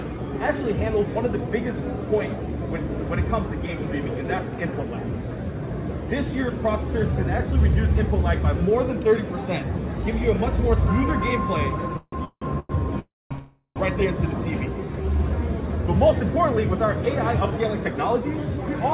actually handles one of the biggest points when, when it comes to game streaming, and that's input lag. This year's processors can actually reduce input lag by more than 30%, giving you a much more smoother gameplay right there into the TV. But most importantly, with our AI upscaling technology, we